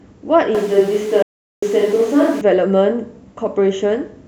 what is the distance Sentosa Development Corporation